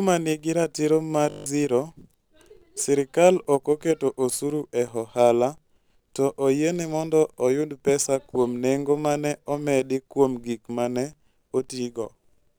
ma nigi ratiro mar zero, sirkal ok oketo osuru e ohala, to oyiene mondo oyud pesa kuom nengo ma ne omedi kuom gik ma ne otigo.